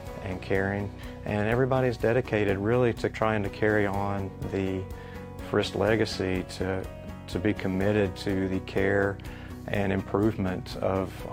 and caring, and everybody's dedicated really to trying to carry on the Frist legacy to, to be committed to the care and improvement of